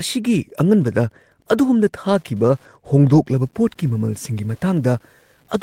ꯑꯁꯤꯒꯤ ꯑꯉꯟꯕꯗ ꯑꯗꯣꯝꯗ ꯊꯥꯈꯤꯕ ꯍꯣꯡꯗꯣꯛꯂꯕ ꯄꯣꯠꯀꯤ ꯃꯃꯜꯁꯤꯡꯒꯤ ꯃꯇꯥꯡꯗ ꯑꯗꯣꯝꯅ